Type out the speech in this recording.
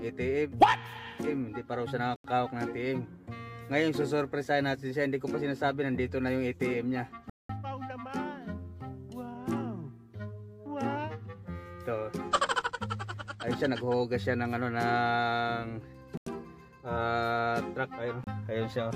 ATM What? ATM, hindi pa raw siya nakakahawak ng ATM ngayon susurpresahin natin siya hindi ko pa sinasabi nandito na yung ATM niya ayun siya naghuhugas siya ng ano ng uh, truck ayun ayun siya oh.